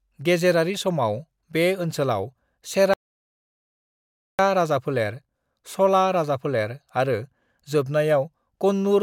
"गेजेरारि समाव, बे ओनसोलाव चेरा राजाफोलेर, चला राजाफोलेर आरो जोबनायाव कन्नूर